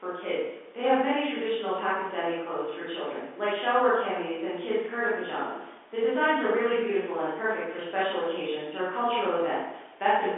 for kids? They have many traditional Pakistani clothes for children, like shalwar kameez and kids' kurta pajamas. The designs are really beautiful and perfect for special occasions or cultural events. That's